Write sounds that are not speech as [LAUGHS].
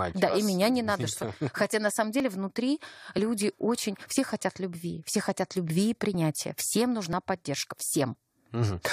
Да, раз. и меня не надо. [LAUGHS] Что... Хотя на самом деле внутри люди очень... Все хотят любви, все хотят любви и принятия. Всем нужна поддержка, всем. Угу.